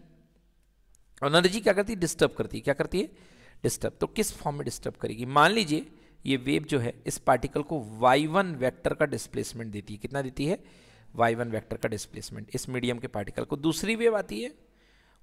energy क्या करती है डिस्टर्ब करती है क्या करती है डिस्टर्ब तो किस फॉर्म में डिस्टर्ब करेगी मान लीजिए ये वेव जो है इस पार्टिकल को y1 वेक्टर का डिस्प्लेसमेंट देती है कितना देती है वाई वन वैक्टर का डिस्प्लेसमेंट इस मीडियम के पार्टिकल को दूसरी वेव आती है